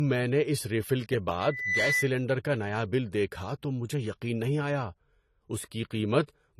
میں نے اس ریفل کے بعد گیس سلنڈر کا نیا بل دیکھا تو مجھے یقین نہیں آیا۔ اس کی قیمت